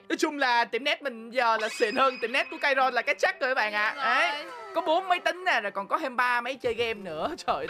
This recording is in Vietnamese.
nói chung là tiệm nét mình giờ là xịn hơn tiệm nét của Kairon là cái chắc rồi các bạn ạ à. đấy có bốn máy tính nè rồi còn có thêm ba máy chơi game nữa trời ơi,